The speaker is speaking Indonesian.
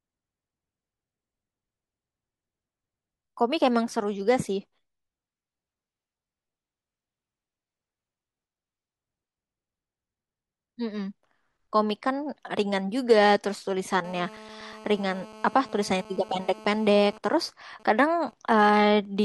komik emang seru juga sih. Mm-mm. Komik kan ringan juga, terus tulisannya ringan apa tulisannya juga pendek-pendek terus kadang eh, di